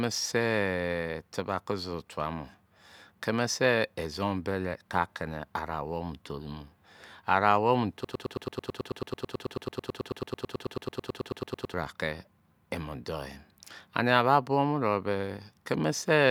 se te be ke susu tuwa mo keme se ezon bele ka ke ne kala owo mo tolumo kala owo bo bra ke emi dou emi ane yan ba bo de me keme se